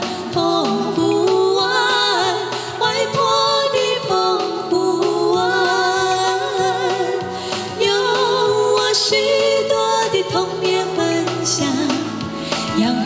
澎湖湾，外婆的澎湖湾，有我许多的童年。